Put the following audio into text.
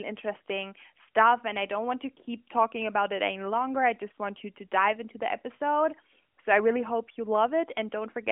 interesting stuff. And I don't want to keep talking about it any longer. I just want you to dive into the episode. So I really hope you love it. And don't forget